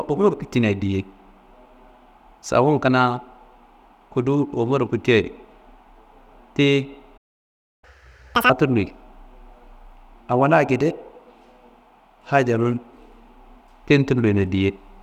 omoro kutinaye diye, safun kena kuluwu omoro kuti adi ti tasaa tulli, awo la gede hajanum tin tullina diye